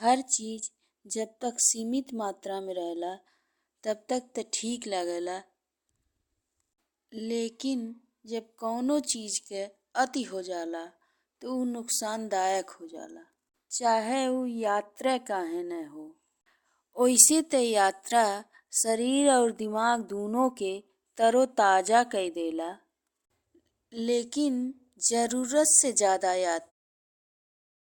हर चीज जब तक सीमित मात्रा में रहेला तब तक ते ठीक लागेला लेकिन जब कउनो चीज के अति हो जाला ते उ नुकसानदयक हो जाला चाहे उ यात्रा काहे न हो। ओइसे ते यात्रा शरीर और दिमाग दुनो के ताजो ताजा कई देला लेकिन जरूरत से ज्यादा यात्रा